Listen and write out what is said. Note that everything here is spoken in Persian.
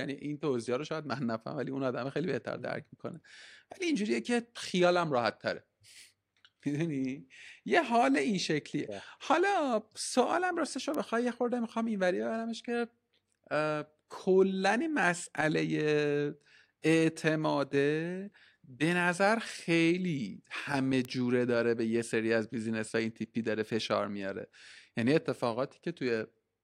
یعنی این توضیحا رو شاید من نفهم ولی اون آدم خیلی بهتر درک میکنه ولی اینجوریه که خیالم راحت تره میدونی یه حال این شکلیه حالا سوالم راستش رو بخوای یه خورده میخوام اینوری ببرمش که کلا مسئله اعتماده به نظر خیلی همه جوره داره به یه سری از بیزینس های این تیپی داره فشار میاره یعنی اتفاقاتی که توی